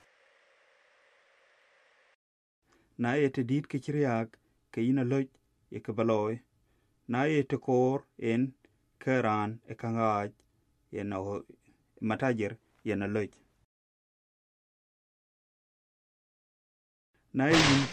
na ye te dit ke chiriak ke ina loj e ke baloy na ye te kor en ke ran e kangaj ye na matajir ye na loj na ye yin